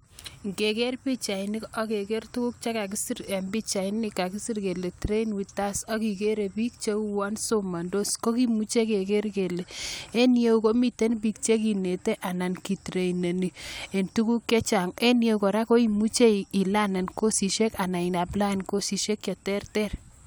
Ngeger pichainik ak ngerer tuguk chagakisir en pichaini kagisir kelee train with us ak igeree piik cheuwon somandos kogimuche kegeer kelee en iyeu komiten piik cheginete anan kitreineni en tuguk chechang, en iyeu kora koimuche ilanen kosisiek anan iaplaen kosisiek cheterter.